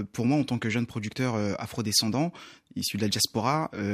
pour moi, en tant que jeune producteur afrodescendant, issu de la diaspora,